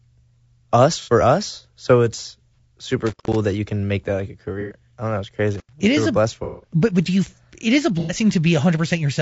us for us, so it's super that you can make that like a career. I don't know, it's crazy. It is a blessed for But but do you? It is a blessing to be hundred percent